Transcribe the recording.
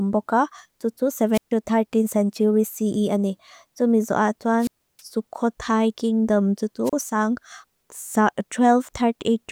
om boka. Tutu 7-13 century CE ane. Tumizua tuan Sukhothai Kingdom. Tutu sang 1238-1438